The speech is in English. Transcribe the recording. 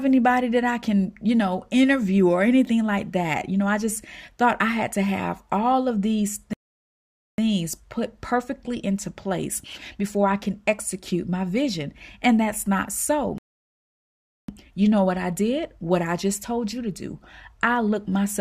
anybody that I can, you know, interview or anything like that. You know, I just thought I had to have all of these things put perfectly into place before I can execute my vision. And that's not so. You know what I did? What I just told you to do. I looked myself